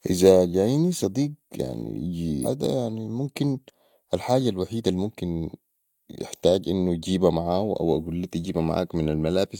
اذا جائني صديق يجي العاده ممكن الحاجة الوحيده الممكن يجيبا معاهو او أقول ليهو تجيبا معاك من الملابس